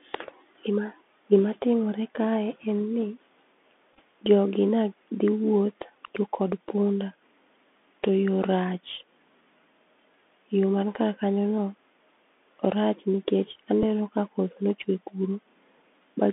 Gima timre kae en n jogi ne dhi wuoth to kod punda to yo rach. Yo man kar kanyono orach nikech aneno ka koth nochwe kuro ba